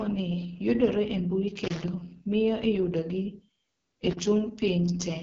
somoni yudore e mbui kendo miyo iyudogi etung' piny tee